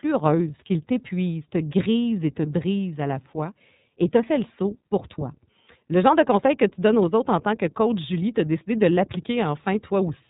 plus heureuse, qu'il t'épuise, te grise et te brise à la fois, et te fait le saut pour toi. Le genre de conseil que tu donnes aux autres en tant que coach, Julie, tu as décidé de l'appliquer enfin toi aussi.